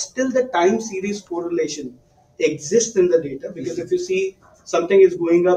still the time series correlation exists in the data because mm -hmm. if you see something is going